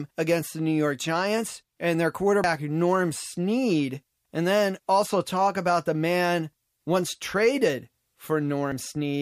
against the New York Giants and their quarterback, Norm Snead, and then also talk about the man once traded for Norm Snead,